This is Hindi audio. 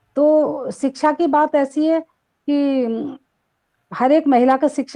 तो शिक्षा की बात ऐसी है कि हर एक महिला का शिक्षित